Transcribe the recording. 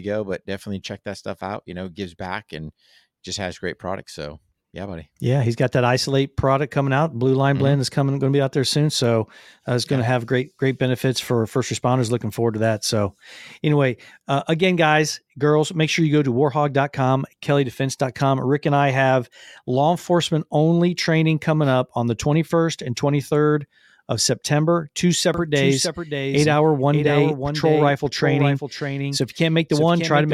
go, but definitely check that stuff out, you know, gives back and just has great products. So yeah, buddy. Yeah, he's got that isolate product coming out. Blue Line mm-hmm. Blend mm-hmm. is coming, going to be out there soon. So uh, it's going to yeah. have great, great benefits for first responders. Looking forward to that. So, anyway, uh, again, guys, girls, make sure you go to warhogg.com, kelleydefense.com. Rick and I have law enforcement only training coming up on the 21st and 23rd of September, two separate days, eight mm-hmm. hour, one day patrol rifle training. So if you can't make the one, try to